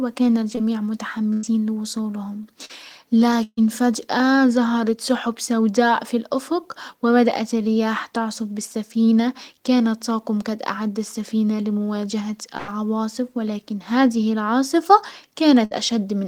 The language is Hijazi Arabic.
وكان الجميع متحمسين لوصولهم، لكن فجأة زهرت سحب سوداء في الافق، وبدأت الرياح تعصف بالسفينة. كان الطاقم قد اعد السفينة لمواجهة، ولكن هذه العاصفة كانت اشد من